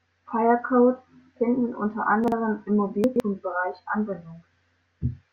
Fire-Codes finden unter anderem im Mobilfunkbereich Anwendung.